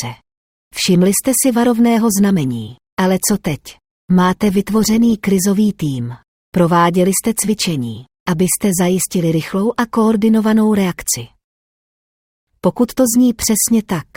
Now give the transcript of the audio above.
Všimli jste si varovného znamení, ale co teď? Máte vytvořený krizový tým. Prováděli jste cvičení, abyste zajistili rychlou a koordinovanou reakci. Pokud to zní přesně tak,